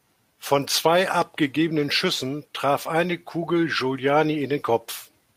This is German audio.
Von zwei abgegebenen Schüssen traf eine Kugel Giuliani in den Kopf.